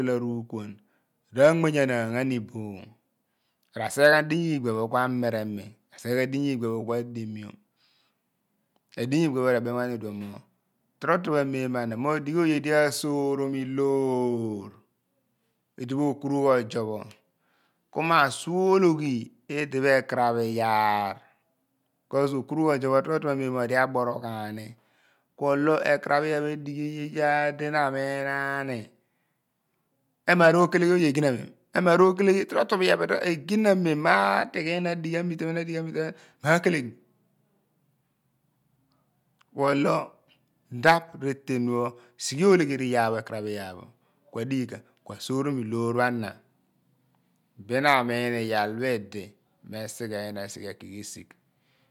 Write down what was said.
arukuan anmaghaniol ohan rasighe ghan dinya kua meremum resighe ghan dima igbia kua diamiom diny igbia pho re bemaghaan dion mo ommo mem ena modighe oyedi asuromi loor idopho okrughosu pho su ologhi phe ekraphi yaar okru ghozu pho omapha memo aboroghani ku olo ekraphi iyaar mar oke leghi we eginamemo makele ina amite ephen akeleghi ina amite ephen ku olo ilaph awestion pho sighe orlegheri yaar ekraphi yaar pho ekraphi iyaar mo namiin eyal phide me seghe yina ekimo risigh